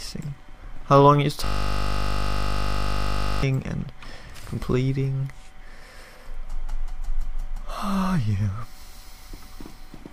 How long is time grinding and completing? Oh yeah.